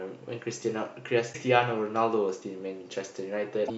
when when Christina Christ Cristiano-Ronaldo is still in Manchester-United Nani